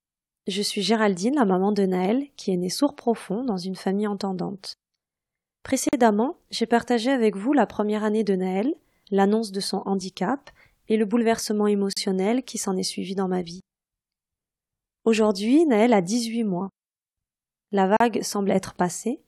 Je suis Géraldine, la maman de Naël, qui est née sourd profond dans une famille entendante. Précédemment, j'ai partagé avec vous la première année de Naël, l'annonce de son handicap et le bouleversement émotionnel qui s'en est suivi dans ma vie. Aujourd'hui, Naël a 18 mois. La vague semble être passée,